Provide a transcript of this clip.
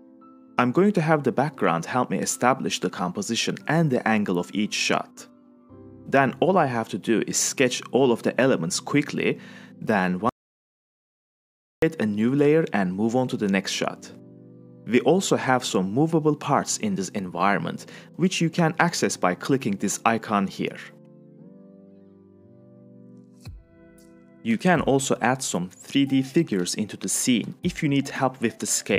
I'm going to have the background help me establish the composition and the angle of each shot. Then all I have to do is sketch all of the elements quickly, then once create a new layer and move on to the next shot. We also have some movable parts in this environment, which you can access by clicking this icon here. You can also add some 3D figures into the scene if you need help with the scale.